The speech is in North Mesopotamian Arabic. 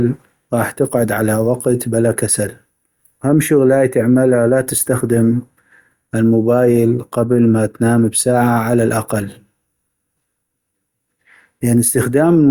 غاح تقعد على وقت بلا كسل ، واهم شغلاي تعملا لا تستخدم الموبايل قبل ما تنام بساعة على الاقل ، لأن استخدام